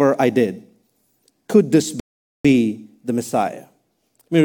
I did. Could this be the Messiah? Let me